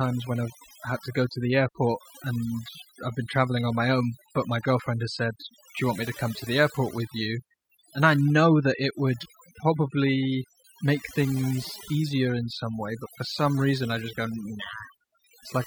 times when i've had to go to the airport and i've been traveling on my own but my girlfriend has said do you want me to come to the airport with you and i know that it would probably make things easier in some way but for some reason i just go nah it's like